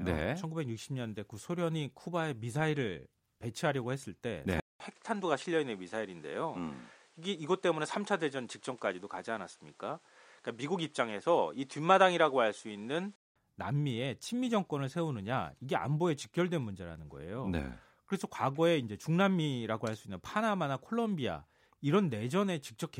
네. 1960년대 그 소련이 쿠바에 미사일을 배치하려고 했을 때 네. 사실 핵탄두가 실려 있는 미사일인데요. 음. 이게 이것 때문에 3차 대전 직전까지도 가지 않았습니까? 그러니까 미국 입장에서 이 뒷마당이라고 할 수 있는 남미의 친미 정권을 세우느냐 이게 안보에 직결된 문제라는 거예요. 네. 그래서 과거에 이제 중남미라고 할 수 있는 파나마나 콜롬비아 이런 내전에 직접